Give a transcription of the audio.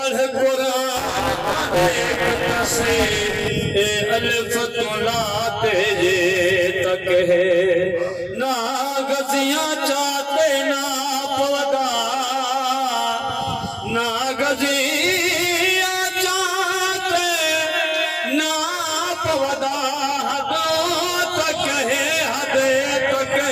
पढ़ कुरान का देख तसे अलफतना तेजे तक है ना गजियां चाहते ना पवदा ना गजिया चाहते ना पवदा हदो तक है हदे तक